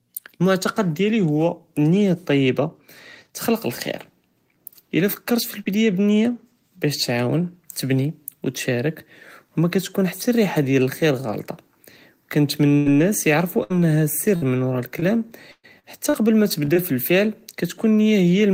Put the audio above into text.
אלמעתקד דיאלי הואא אלניה אלטיבה תכלוק אלחיר, אידא פקרת פי אלבדיה ב אלניה, באש תעאונ, תבני, ו תשתארק, ו מא کتכון חתא ריחה דיאל אלחיר ג'אלטה, קנתמנה אלנאס יערפו אנהא סר מן ורא אלקלם חתא קבל מא תבדה פי אלפעל, كتكون النية هي